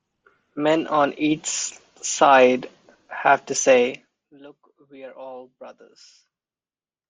Men on each side have to say: Look we're all brothers.